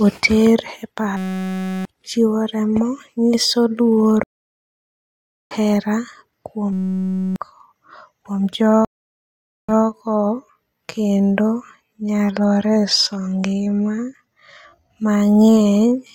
oter e pala .Chiwo remo nyiso luoro hera kuom kuom jogo kendo nyalo reso ngima mang'eny